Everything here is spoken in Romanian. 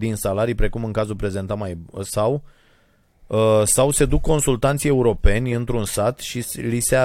din salarii, precum în cazul prezentat mai sau uh, sau se duc consultanții europeni într-un sat și li se